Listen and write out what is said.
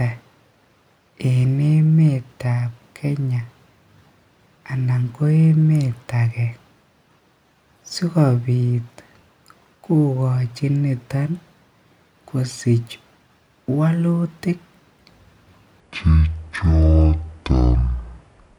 en emeet nebo Kenya anan en emeet age sigoksachi kosich walutik che choton k